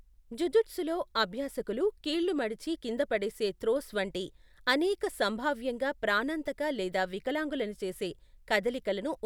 జుజుత్సులో, అభ్యాసకులు కీళ్లు మడిచి కింద పడేసే త్రోస్ వంటి అనేక, సంభావ్యంగా ప్రాణాంతక లేదా వికలాంగులను చేసే కదలికలను